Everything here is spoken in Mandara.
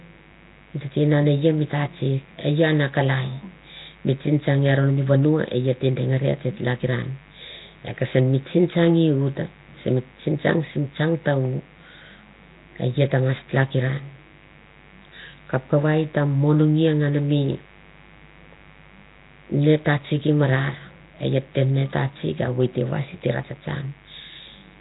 e tete nane ai mi tatsik e ian a kalai. Mi tsingtsang i aron mi vanu e i ate dengaria a e i ate hakiran e kesen mi tsingtsang i u- ta simi tsingtsang na tsang ta- u e ia tangas hakiran kap kavu e ta mungia ngan mi n'ne tatsik i marar, e ia te nne tatsik a evoi te vais nge ra tsatsang.